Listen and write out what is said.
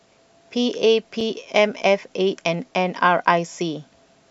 P A P M F A and N R I C